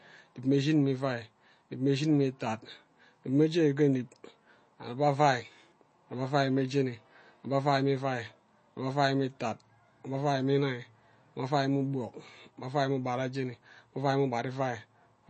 enib mme zhin mme ivai enib mme zhin mme itad, enib mme zhin mme inai, enib mme zhin mme jeni ke enib, aba avai, aba avai mme jeni, aba avai mme itad, aba avai mme inai, aba avai mme ugbok aba avai mme ugbara jeni, aba avai mme ugbara ivai,